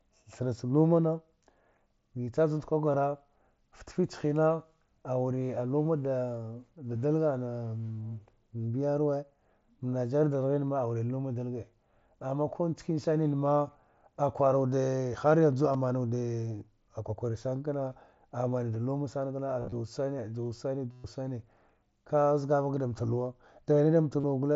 thra cha luma na ya cha chama wud kwa kwara fta fich hina awuri a luma da da dalga ana mbiyarwe mnajeriya dad ghin ma awuri luma daige ama kun chkani saninma akwaru wude e har yanju amanu wudee a kwakwarin sana kna amanud luma sana kna a juwaud sane a juwaud sane juwaud sane kaa zgavghaka damta luwa dghika damta luwa gule